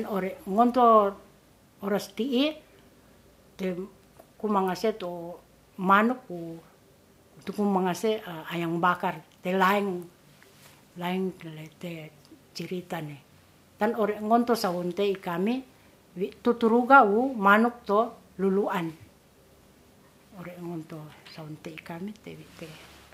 ore ngonto oras ti'i kumase to manuk, tu mangase ayam bakar telaeng, laeng te cirita ne. Tan ore ngonto sawunte'e i kami wi' tuturuga wu manuk to luluan ore ngonto sawunte'e i kami tewite